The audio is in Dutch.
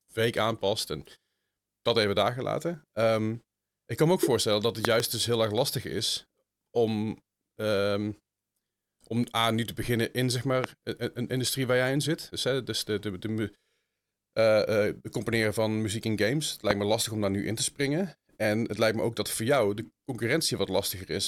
week aanpast. En dat even daar gelaten. Ehm, ik kan me ook voorstellen dat het juist dus heel erg lastig is om, um, om A, nu te beginnen in zeg maar, e-, e-, een, industrie waar jij in zit. Dus, hè, dus de, de, de, uh, componeren van muziek in games. Het lijkt me lastig om daar nu in te springen. En het lijkt me ook dat voor jou de concurrentie wat lastiger is.